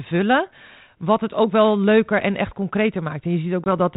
vullen, wat het ook wel leuker en echt concreter maakt. En je ziet ook wel dat